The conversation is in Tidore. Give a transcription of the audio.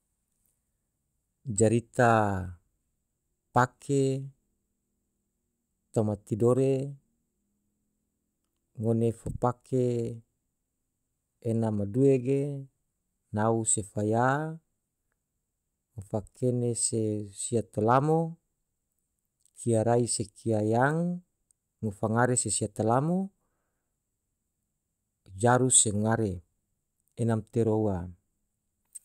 jarita pake toma tidore ngone fo pake ena madue ge nau se faya ngofa kene se sia telamo kia rai se kia yang ngofa ngare se sia telamo jujare se ngungare ena matero ua